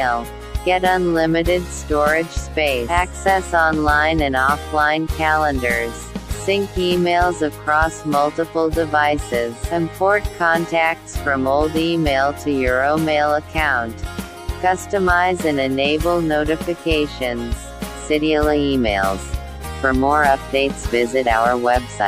Get unlimited storage space, access online and offline calendars, sync emails across multiple devices, import contacts from old email to your O Mail account, customize and enable notifications, Cidiala emails. For more updates visit our website